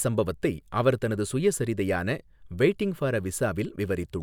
சம்பவத்தை அவர் தனது சுயசரிதையான வெய்ட்டிங் ஃபார் எ விசாவில் விவரித்துள்ளார்.